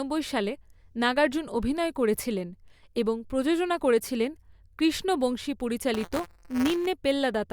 সালে, নাগার্জুন অভিনয় করেছিলেন এবং প্রযোজনা করেছিলেন কৃষ্ণ বংশী পরিচালিত নিন্নে পেল্লাদাতা।